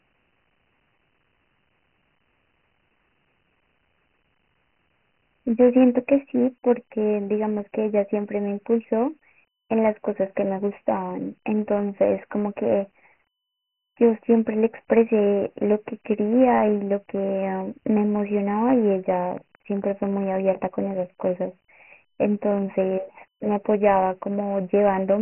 yo siento que sí, porque digamos que ella siempre me impulsó en las cosas que me gustaban. Entonces, como que yo siempre le expresé lo que quería y lo que um, me emocionaba y ella siempre fue muy abierta con esas cosas. Entonces, me apoyaba como llevándome